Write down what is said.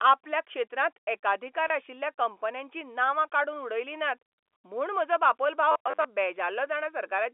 आपल्या क्षेत्रांत एकाधिकार आशिल्ल्या कंपन्यांचीं नांवां काडून उडयलीं नात म्हूण म्हजो बापोल भाव असो बेजाल्लो जाणा सरकाराचेर.